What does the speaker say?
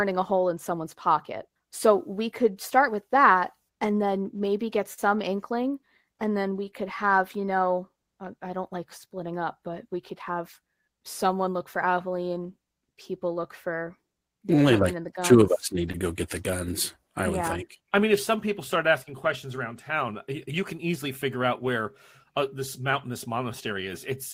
a hole in someone's pocket so we could start with that and then maybe get some inkling. And then we could have, you know, uh, I don't like splitting up, but we could have someone look for Aveline, people look for. Only like two of us need to go get the guns, I would yeah. think. I mean, if some people start asking questions around town, you can easily figure out where uh, this mountainous monastery is. It's,